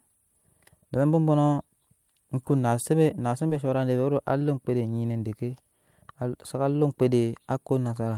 domi ambɔ-mbɔnɔ muso nase nase embe oshɔra ve de ve alee oŋkpede ne deke saka lee oŋkpede ako nasara